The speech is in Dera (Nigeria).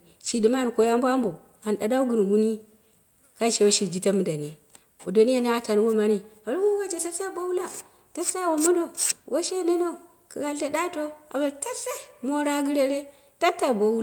shi ɗɨm an koi ambo ambo and daɨau gɨn wuni, kam shire jɨto mindani, bo doni yani tani omani oh waije tatatai bo wula o- mondo wai she neneu ki alde ɗato? Tatatai moro a gɨrera tattatai bo